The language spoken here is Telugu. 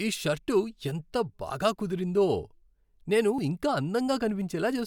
ఈ షర్టు ఎంత బాగా కుదిరిందో. నేను ఇంకా అందంగా కనిపించేలా